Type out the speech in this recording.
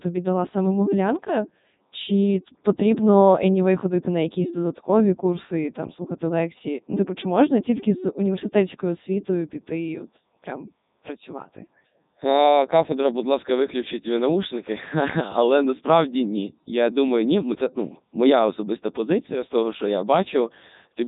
тобі дала саме Могилянка? Чи потрібно anyway ходити на якісь додаткові курси, там слухати лекції? Ну, типу, чи можна тільки з університетською освітою піти і от прям працювати? А, е, кафедра, будь ласка, виключіть наушники, але насправді ні. Я думаю, ні. Це ну, моя особиста позиція з того, що я бачив тобі